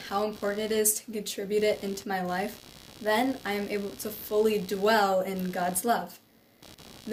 how important it is to contribute it into my life, then I am able to fully dwell in God's love.